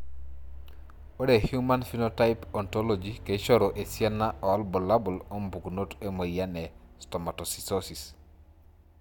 Ore Human Phenotype Ontology keishoru esiana obulabul wompukunot emoyian e Stomatocytosis I.